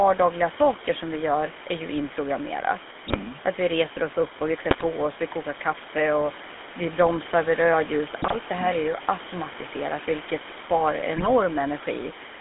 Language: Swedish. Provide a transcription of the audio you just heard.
vardagliga saker som vi gör är ju inprogrammerat. Mm. Att vi reser oss upp och vi klär på oss, vi kokar kaffe och vi bromsar vid rödljus. Allt det här mm. är ju automatiserat, vilket spar enorm energi